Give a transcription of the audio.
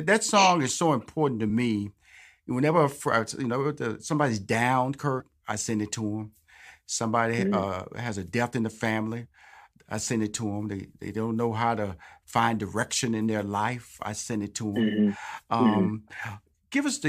that song is so important to me whenever uh, you know somebody's down, Kirk, I send it to them. Somebody mm-hmm. uh, has a death in the family, I send it to them. They they don't know how to find direction in their life. I send it to them. Mm-hmm. Um, mm-hmm give us the,